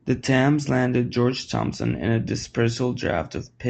The Tams landed George Thompson in a dispersal draft of